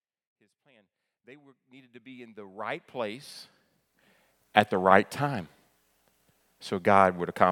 his plan. They were, needed to be in the right place at the right time so God would accomplish